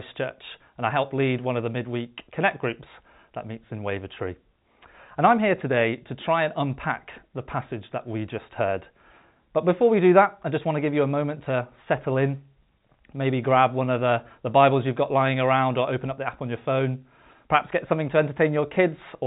Christchurch and I help lead one of the midweek Connect groups that meets in Wavertree. And I'm here today to try and unpack the passage that we just heard. But before we do that, I just want to give you a moment to settle in. Maybe grab one of the, the Bibles you've got lying around or open up the app on your phone. Perhaps get something to entertain your kids